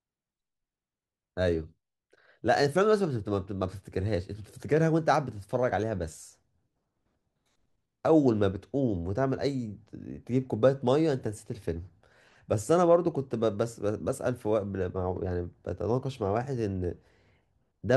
ايوه لا الافلام بس ما بتفت- ما بت- ما بتفتكرهاش انت بتفتكرها وانت قاعد بتتفرج عليها بس اول ما بتقوم وتعمل اي تجيب كوبايه ميه انت نسيت الفيلم بس انا برضو كنت ب- بس بس- بسال في وق- بل- مع يعني بتناقش مع واحد ان ده